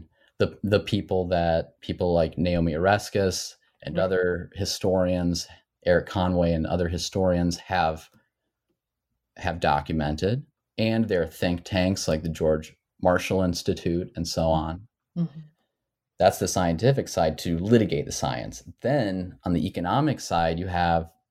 the the people that people like Naomi Oreskes and mm-hmm. other historians, Erik Conway and other historians have have documented, and there are think tanks like the George Marshall Institute and so on. Mm-hmm. That's the scientific side to litigate the science. Then on the economic side, you have